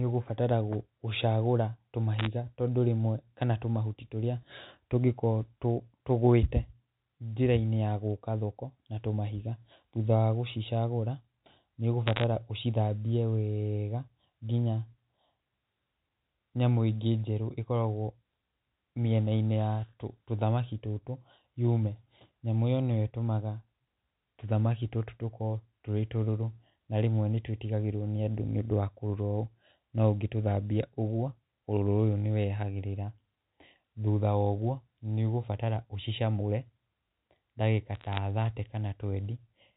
ũgũbatara gũcagũra tũmahiga tondũ rĩmwe kana tũmahuti tũrĩa tũngĩkorwo tũ tũgwĩte njĩra-inĩ ya gũka thoko, na tũmahiga, thutha wa gũcicagũra, nĩ ũgũbatara ũcithambie wega nginya nyamũ ingĩ njeru ikoragwo mĩena-inĩ ya tũthamaki tũtũ yũme, nyamũ ĩyo nĩyo ĩtũmaga tũthamaki tũtũ tũkorwo twĩ tũrũrũ, na rĩmwe nĩ twĩtigagĩrwo nĩ andũ nĩ ũndũ wa kũrũra ũũ, no ũngĩtũthambia ũgwo, ũrũrũ ũyũ nĩ wehagĩrĩra, thutha wa ũgwo nĩ ũgũbatara ũcicamũre dagĩka ta thate kana ta twendi,